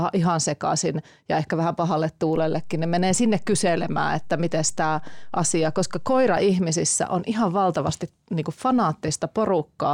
ihan sekaisin ja ehkä vähän pahalle tuulellekin, niin menee sinne kyselemään, että miten tämä asia, koska koira-ihmisissä on ihan valtavasti niin kuin fanaattista porukkaa,